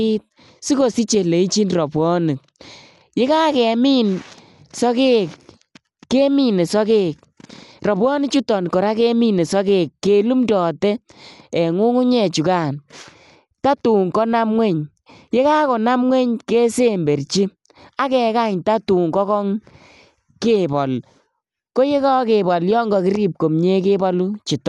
sikosich ole ichin rabwaniat yekakemin sakek kenimen sakek rabwanik chutak koraa kemine sakek kelumndate eng ngungunyek chekaitak tatun kaa konam ingony yee kanom ingony kesemberchi akekany tatun kakokony kebal yee kakorut komie kebal che